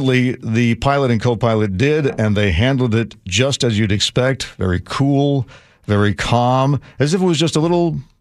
the pilot and co pilot did, and they handled it just as you'd expect very cool, very calm, as if it was just a little